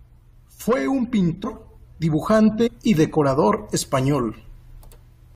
Fue un pintor, dibujante y decorador español.